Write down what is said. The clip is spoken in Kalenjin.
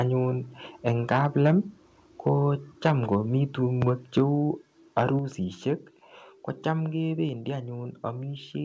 anyun eng kaplem kocham ng'omi tumwek cheu arusishek kocham kebendi anyun amisiet